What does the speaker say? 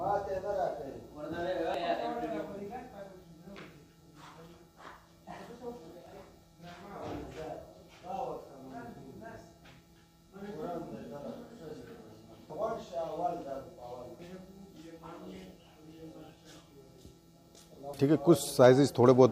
ठीक है कुछ साइजेस थोड़े बहुत